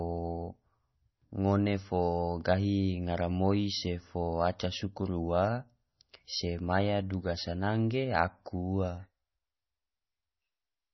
ngone fo gahi ngaramoi se fo waca sukur ua se maya duga sanang ge aku ua.